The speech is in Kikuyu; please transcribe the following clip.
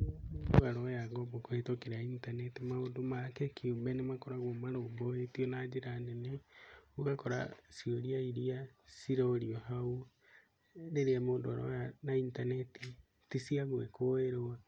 Rĩrĩa mũndũ aroya ngombo kũhĩtũkĩra intaneti maũndũ make kĩũmbe nĩ makoragwo marũmbũĩtio na njĩra nene. Ũgakora ciũria iria cirorio hau rĩrĩa mũndũ aroya na intaneti, ti cia gũĩkũĩrwo,